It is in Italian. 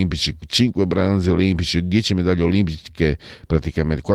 olimpici, cinque bronzi olimpici, dieci medaglie olimpiche praticamente,